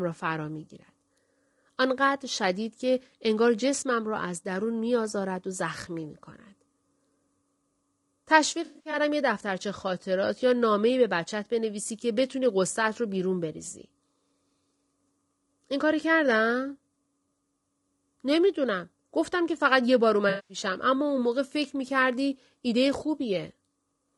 را فرا میگیرد آنقدر شدید که انگار جسمم را از درون میآزارد و زخمی می کند. تشویقت کردم یه دفترچه خاطرات یا نامه‌ای به بچت بنویسی که بتونی قصت رو بیرون بریزی. این کاری کردم؟ نمیدونم. گفتم که فقط یه بار اومدی پیشم اما اون موقع فکر میکردی ایده خوبیه.